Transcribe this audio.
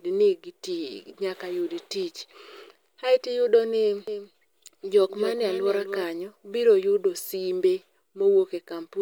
yud tich, aeto iyudo ni jok mane alwora kanyo biro yude simbe mowuok e kampuni